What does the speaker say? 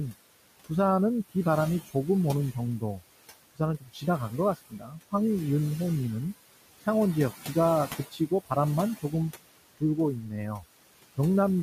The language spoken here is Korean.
부산은 비바람이 조금 오는 정도. 부산은 좀 지나간 것 같습니다. 황윤호님은 창원 지역 비가 그치고 바람만 조금 불고 있네요. 경남